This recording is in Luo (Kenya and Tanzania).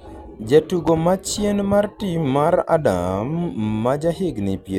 jatugo ma chien mar tim mar Adam, ma jahigni